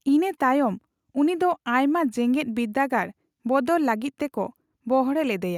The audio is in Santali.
ᱤᱱᱟ. ᱛᱟᱭᱚᱢ ᱩᱱᱤᱫᱚ ᱟᱭᱢᱟ ᱡᱮᱜᱮᱫ ᱵᱤᱨᱫᱟᱹᱜᱟᱲ ᱵᱚᱫᱚᱞ ᱞᱟᱹᱜᱤᱫ ᱛᱮᱠᱚ ᱵᱚᱦᱲᱮ ᱞᱮᱫᱮᱭᱟ